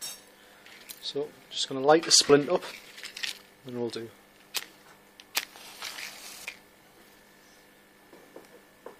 So, just going to light the splint up, and we'll do.